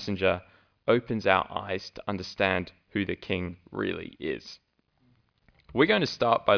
messenger opens our eyes to understand who the King really is. We're going to start by